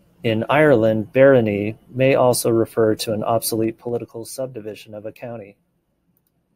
In Ireland, "barony" may also refer to an obsolete political subdivision of a county.